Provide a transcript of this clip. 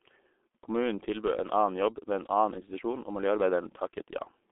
Kommunen tilbød en annen jobb ved en annen institusjon og miljøarbeideren takket ja.